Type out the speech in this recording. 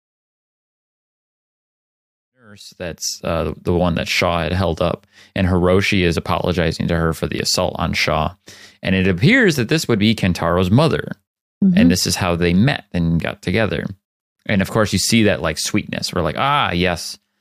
we see there's this part where we see the nurse that's uh, the one that Shaw had held up, and Hiroshi is apologizing to her for the assault on Shaw. And it appears that this would be Kentaro's mother. Mm-hmm. And this is how they met and got together. And of course, you see that like sweetness. We're like, ah, yes,